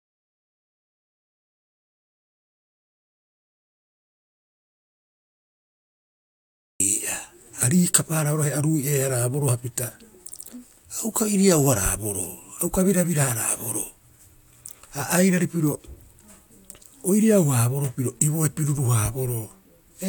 ii'aa. A riikapa- haraaboroo haia arui'ee- haraaboroo hapita a uka iriau- haraaboroo, a uka birabira- haraaboroo. Ha airari piro o iriau- haaboroo piro iboee piruru- haaboroo.